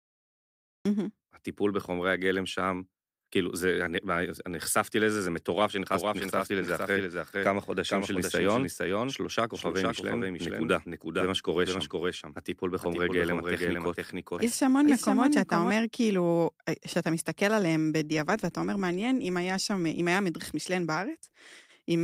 Mm-hmm. הטיפול בחומרי הגלם שם, כאילו, זה, אני, אני נחשפתי לזה, זה מטורף שנחשפתי לזה אחרי כמה חודשים של ניסיון. שלושה כוכבי משלן, נקודה. זה מה שקורה שם. הטיפול בחומרי גלם, הטכניקות. יש המון מקומות שאתה אומר כאילו, שאתה מסתכל עליהם בדיעבד ואתה אומר מעניין אם היה שם, אם היה מדריך משלן בארץ, אם